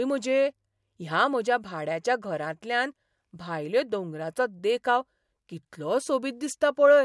म्हजे, ह्या म्हज्या भाड्याच्या घरांतल्यान भायल्यो दोंगरांचो देखाव कितलो सोबीत दिसता पळय.